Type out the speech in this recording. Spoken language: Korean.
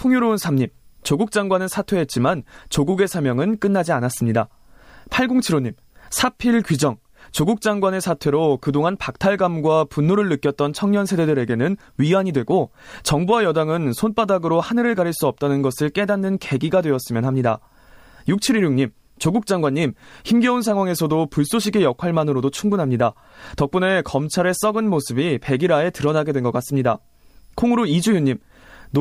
풍요로운 삼님. 조국 장관은 사퇴했지만 조국의 사명은 끝나지 않았습니다. 8075님. 사필 규정. 조국 장관의 사퇴로 그동안 박탈감과 분노를 느꼈던 청년 세대들에게는 위안이 되고 정부와 여당은 손바닥으로 하늘을 가릴 수 없다는 것을 깨닫는 계기가 되었으면 합니다. 6716님. 조국 장관님, 힘겨운 상황에서도 불쏘시개 역할만으로도 충분합니다. 덕분에 검찰의 썩은 모습이 백일화에 드러나게 된 것 같습니다. 콩으로 이주윤님,